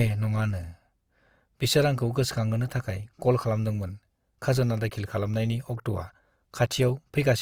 नङानो! बिसोर आंखौ गोसोखांहोनो थाखाय कल खालामदोंमोन खाजोना दाखिल खालामनायनि अक्टआ खाथियाव